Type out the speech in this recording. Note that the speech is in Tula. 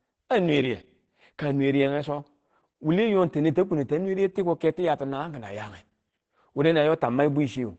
a nwe riye ka nwe riyenge so wule yo neta kunu ta we riye ti̱ko ke tiyatin nangang kina yange wureni ayo tamar bwichiyu